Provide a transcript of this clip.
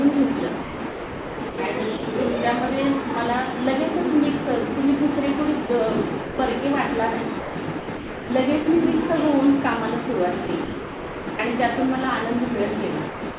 घेतलं आणि तुमच्यामध्ये मला लगेचच मिक्सर तुम्ही दुसरे कोणी परके वाटला नाही लगेच मी मिक्सर होऊन कामाला सुरुवात केली आणि त्यातून मला आनंद मिळत गेला